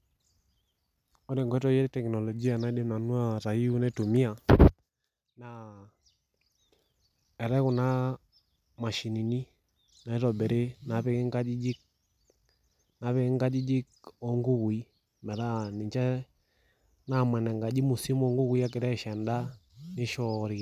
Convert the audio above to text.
Ore inkoitoi e teknolojia nadim nanu atayieua naitumiya. naa eetai kuna mashinini naitobiri naapiki enkaji oonkukuku i metaa ninche naaman enkaji musima oo nkukui egirae aisho endaa neisho